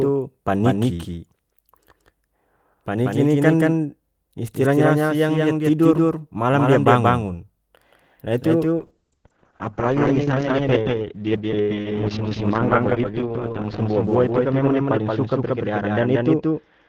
itu paniki paniki ini kan istilahnya siang dia tidor malam dia bangun nah itu apalagi yang misalnya dia pe-dia pe musim musim mangga bagitu atau musim buah buah itu kan memang dia paling suka berkeliaran dan itu